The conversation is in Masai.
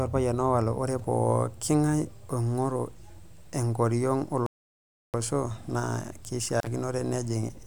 olpayian Owalo oree pookingai oingoru enkoriong olosho naa keshiakinore nejing